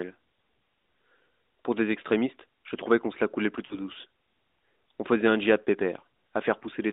Pour des extrémistes, je trouvais qu'on se la coulait plutôt douce. On faisait un djihad pépère, à faire pousser des